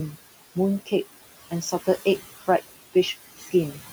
Mooncake and Salted Egg Fried Fish Skin